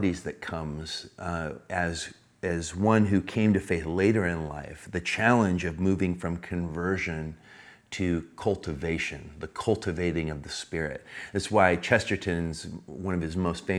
that comes uh, as, as one who came to faith later in life the challenge of moving from conversion to cultivation, the cultivating of the Spirit. That's why Chesterton's one of his most